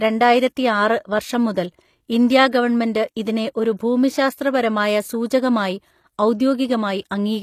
രണ്ടായിരത്തിആറ് വർഷം മുതൽ India government ഇതിനെ ഒരു ഭൂമിശാസ്ത്രപരമായ സൂചകമായി ഔദ്യോഗികമായി